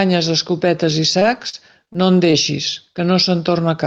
canyes, escopetes i sacs, no en deixis, que no se'n torna